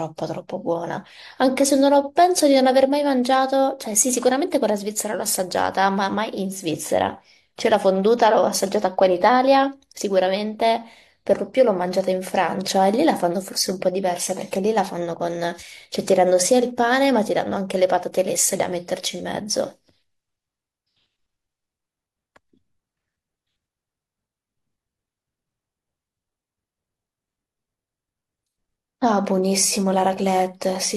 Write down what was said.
troppo, troppo buona. Anche se non ho, penso di non aver mai mangiato, cioè sì, sicuramente quella svizzera l'ho assaggiata, ma mai in Svizzera. Cioè la fonduta l'ho assaggiata qua in Italia, sicuramente, per lo più l'ho mangiata in Francia e lì la fanno forse un po' diversa perché lì la fanno con, cioè ti danno sia il pane, ma ti danno anche le patate lesse da metterci in mezzo. Ah, buonissimo la raclette, sì